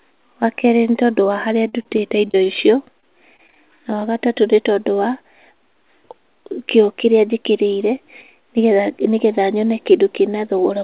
wa kerĩ nĩ tondũ wa harĩa ndutĩte indo icio, na wagatatũ nĩ tondũ wa kĩo kĩrĩa njĩkĩrĩire, nĩgetha nyone kĩndũ kĩna thogora